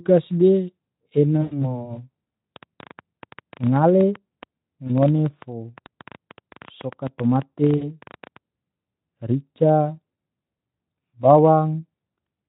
kulkas ge ena ngale ngone fo soka tomate, rica, bawang,